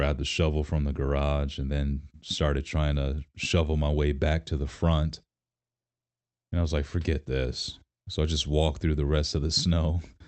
grabbed the shovel from the garage, and then started trying to shovel my way back to the front. And I was like, forget this. So I just walked through the rest of the snow.